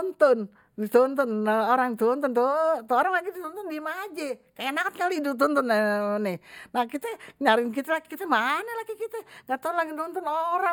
nuntun, orang dituntun, tuh orang dituntun lagi diem aje, keenakan kali dituntun nah kite nyariin mane laki kite, ga taunye lagi nuntun orang,